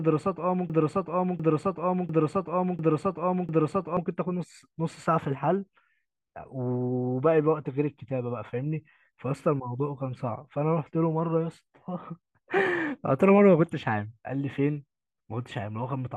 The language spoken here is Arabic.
ممكن تاخد نص نص ساعه في الحل وباقي الوقت غير الكتابه بقى فاهمني فاصلا الموضوع كان صعب فانا رحت له مره يا اسطى قلت له مره ما كنتش عام قال لي فين ما كنتش عام هو كان